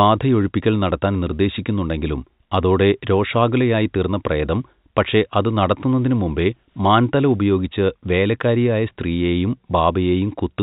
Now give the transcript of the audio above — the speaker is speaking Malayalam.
ബാധയൊഴിപ്പിക്കൽ നടത്താൻ നിർദ്ദേശിക്കുന്നുണ്ടെങ്കിലും അതോടെ രോഷാകുലയായിത്തീർന്ന പ്രേതം പക്ഷേ അത് നടത്തുന്നതിനുമുമ്പേ മാൻതല ഉപയോഗിച്ച് വേലക്കാരിയായ സ്ത്രീയെയും ബാബയെയും